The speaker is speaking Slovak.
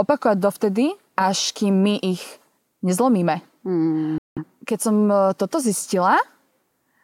opakovať dovtedy, až kým my ich nezlomíme. Mm. Keď som e, toto zistila,